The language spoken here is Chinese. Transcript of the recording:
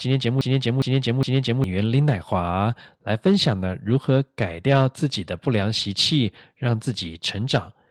今员林乃华来分享呢，如何改掉自己的不良习气，让自己成长。